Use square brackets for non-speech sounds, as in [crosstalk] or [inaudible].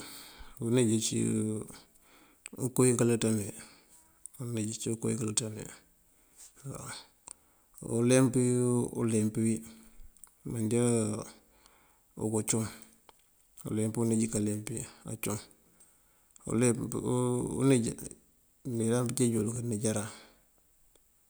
unij ací ukoowí kalënţën wí. Unij cíwun koo kalënţën wí waw. Awuleemp wí uleemp wí mënjá okoo cum. Uleemp wí unij kaleemp wí acum: [hesitation] unij mëyëlan kanţíj wël kanijaran,